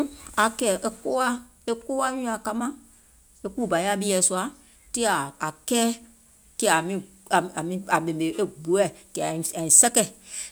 aŋ kɛ̀ɛ̀ e kpowaa, kpowaa nyùùŋ nyaŋ kamȧŋ, e kùù bà yaȧ ɓieɛ̀ sùȧ tiŋ ȧŋ kɛɛ kɛ̀ ȧŋ ɓèmè e gbuuɛ̀ ȧiŋ sɛkɛ̀,